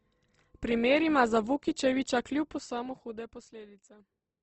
Primer ima za Vukičevića kljub vsemu hude posledice.